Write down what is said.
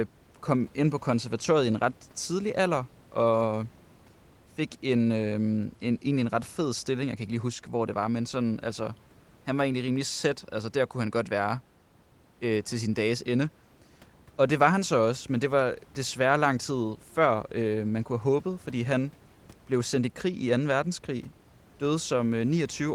kom ind på konservatoriet i en ret tidlig alder, og fik en, øh, en, egentlig en ret fed stilling. Jeg kan ikke lige huske, hvor det var, men sådan, altså, han var egentlig rimelig sæt. Altså, der kunne han godt være øh, til sin dages ende. Og det var han så også, men det var desværre lang tid før øh, man kunne have håbet, fordi han blev sendt i krig i 2. verdenskrig, døde som øh,